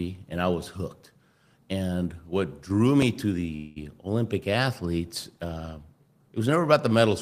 and I was hooked. And what drew me to the Olympic athletes, uh, it was never about the medals